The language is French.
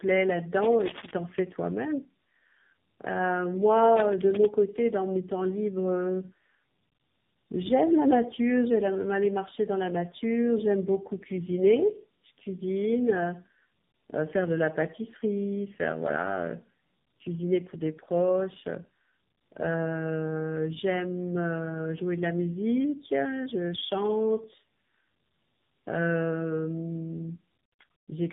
plaît là-dedans et si t'en fais toi-même. Euh, moi, de mon côté, dans mes temps libres, euh, j'aime la nature, j'aime aller marcher dans la nature, j'aime beaucoup cuisiner. Je cuisine, euh, euh, faire de la pâtisserie, faire, voilà, euh, cuisiner pour des proches. euh, Euh, j'aime euh, jouer de la musique, je chante, euh, j'écris